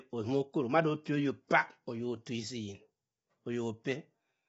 ozima okoro mada opi oyok pak oyok otto oyok izi iyin. oyok oppe,